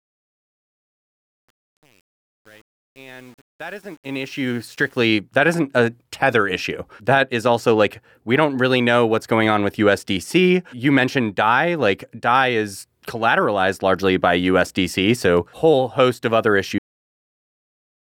the definition of that seems to change, right? And that isn't an issue strictly, that isn't a tether issue. That is also like, we don't really know what's going on with USDC. You mentioned DAI, like, DAI is collateralized largely by USDC, so whole host of other issues